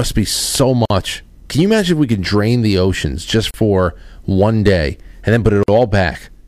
must be so much. Can you imagine if we could drain the oceans just for one day and then put it all back?